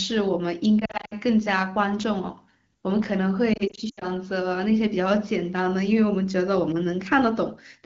是我们应该更加关注哦。我们可能会去选择那些比较简单的，因为我们觉得我们能看得懂，